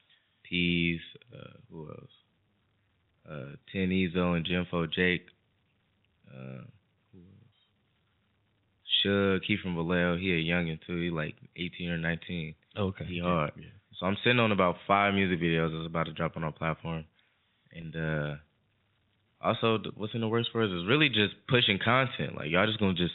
Peas, uh, who else? Uh, Ten Ezo and Jimfo Jake. Uh, who else? Shug. He from Vallejo. He a youngin too. He like eighteen or nineteen. Oh, okay. He hard. Yeah. yeah. So I'm sitting on about five music videos that's about to drop on our platform. And uh also what's in the works for us is really just pushing content. Like y'all just gonna just